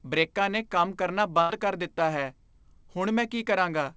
ਬ੍ਰੇਕਾਂ ਨੇ ਕੰਮ ਕਰਨਾ ਬੰਦ ਕਰ ਦਿੱਤਾ ਹੈ। ਹੁਣ, ਮੈਂ ਕੀ ਕਰਾਂਗਾ?